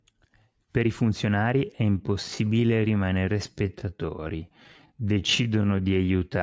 Per i funzionari è impossibile rimanere spettatori: decidono di